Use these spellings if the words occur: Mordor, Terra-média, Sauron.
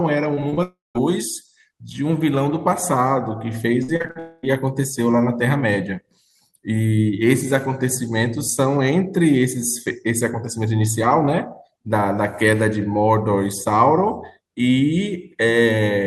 era o número dois de um vilão do passado que fez e, a- aconteceu lá na Terra-média. E esses acontecimentos são entre esses, fe- esse acontecimento inicial, né, da, da queda de Mordor e Sauron, e é,